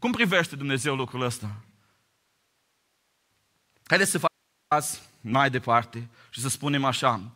Cum privește Dumnezeu lucrul ăsta? Haideți să facem pas mai departe și să spunem așa,